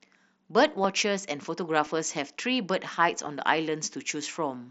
bird watchers and photographers have three bird hides on the islands to choose from